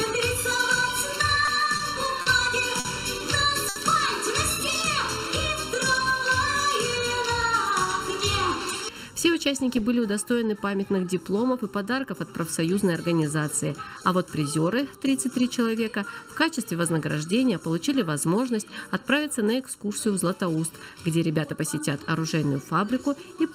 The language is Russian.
Все участники были удостоены памятных дипломов и подарков от профсоюзной организации, а вот призеры, 33 человека, в качестве вознаграждения получили возможность отправиться на экскурсию в Златоуст, где ребята посетят оружейную фабрику и